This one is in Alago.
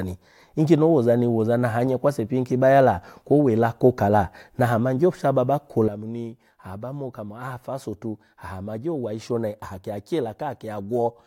ni, nkini owoza ni aha anyakwase pin ki ba ya la kwe owela koka la na aha man gyo saba ko olamu ni aba bmo, kamo afase otu aha ma gyo wa ishole aha kiya kyela ka kiya gwo